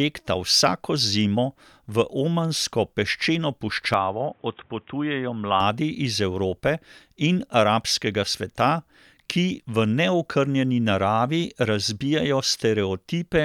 projekta vsako zimo v omansko peščeno puščavo odpotujejo mladi iz Evrope in arabskega sveta, ki v neokrnjeni naravi razbijajo stereotipe